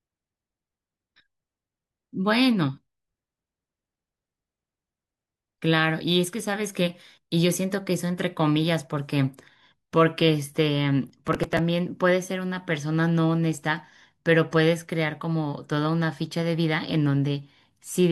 Bueno, claro. Y es que sabes que, y yo siento que eso entre comillas, porque, porque este, porque también puedes ser una persona no honesta, pero puedes crear como toda una ficha de vida en donde sí